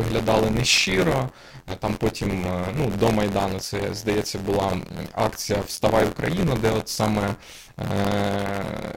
виглядали нещиро. Е, там потім е, ну до Майдану це здається була акція Вставай Україна, де от саме е-